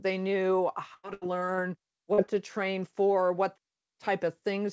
They knew how to learn, what to train for, what type of things